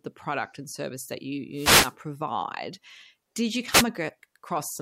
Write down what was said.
the product and service that you, you now provide? Did you come across